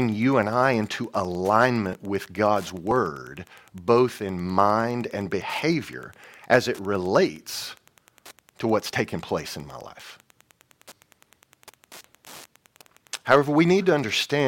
you and I into alignment with God's Word, both in mind and behavior, as it relates to what's taken place in my life. However, we need to understand